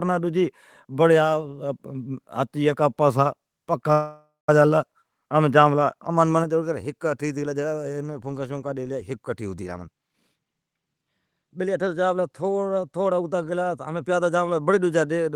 نا ڈجی۔ بڑی ھچ روڈا جا پاسا، پکا جھللا مین جان پلا جھڑو کر منین ھک اٹھی ھتی گلا، بیلی اٹھیس جان پلا تھوڑا اگتا پیادا جا پلا بڑی ڈجا موٹر